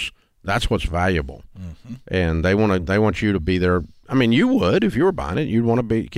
that's what's valuable, mm-hmm. and they want to they want you to be there. I mean, you would if you were buying it, you'd want to be keep